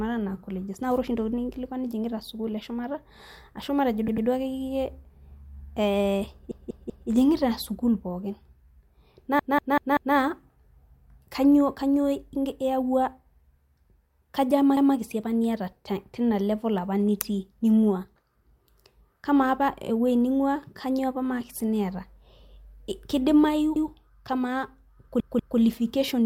naa colleges. naa ore oshi ntokitin nikinkilikuani ijing'ita sukuul eshumata .ashu matejo duo akeyiyie ijing'ita sukuul pookin naa kainyioo iyawua kaja imakisi apa niata teina level apa nitii ning'uaa .kamaa apa ewueji ning'uaa kainyioo apa imakisi niata, kidimayu, kamaa qualification